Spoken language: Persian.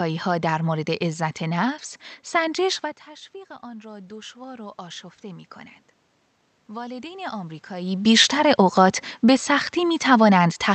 ها در مورد عزت نفس، سنجش و تشویق آن را دشوار و آشفته می کنند. والدین آمریکایی بیشتر اوقات به سختی می توانند